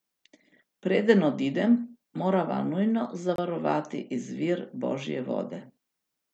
Preden odidem, morava nujno zavarovati izvir Božje vode.